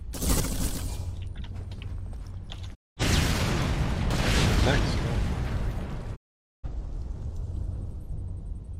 Nice.